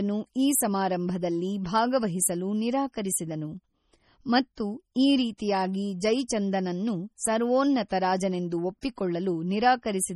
ಈ ಸಮಾರಂಭದಲ್ಲಿ ಭಾಗವಹಿಸಲು ನಿರಾಕರಿಸಿದನು, ಮತ್ತು ಈ ರೀತಿಯಾಗಿ ಜೈಚಂದನನ್ನು ಸರ್ವೋನ್ನತ ರಾಜನೆಂದು ಒಪ್ಪಿಕೊಳ್ಳಲು ನಿರಾಕರಿಸಿದನು.